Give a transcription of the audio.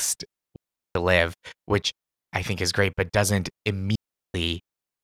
to live, which I think is great, but doesn't immediately